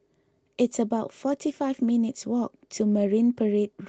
it's about forty five minutes' walk to Marine Parade